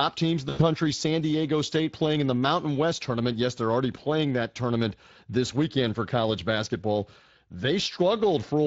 top teams in the country, San Diego State, playing in the Mountain West tournament. Yes, they're already playing that tournament this weekend for college basketball. They struggled for a